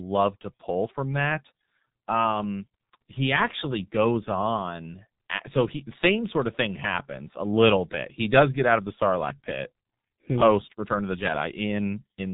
love to pull from that. Um, he actually goes on. At, so he same sort of thing happens a little bit. He does get out of the Sarlacc pit hmm. post Return of the Jedi in in